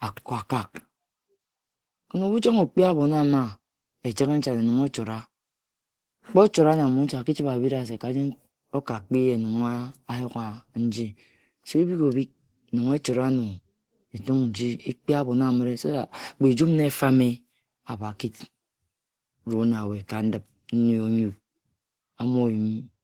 ako akak. Kin ebhu chang okpia abhon ama etek nchane nog echora, кре ochora na mouche, aki-chibe abira-wa ne, kajen ana oka-kpije nong ayuga nji. Se ebhigo bhig nong echora-ano abhon amire so that кра ejum ne efame, akho aki tit aru na we ka ndib. Nne onyuk amo yim na we ka ndib